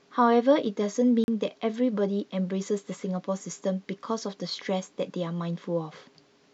however it doesn't mean that everybody embraces the Singapore system because of the stress that they are mindful of